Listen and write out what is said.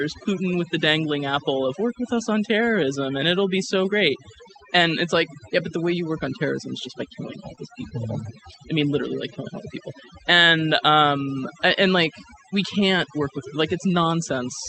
Putin with the dangling apple of work with us on terrorism and it'll be so great. And it's like, yeah, but the way you work on terrorism is just by killing all those people. Mm. I mean, literally, like killing all the people. And um, and like we can't work with like it's nonsense.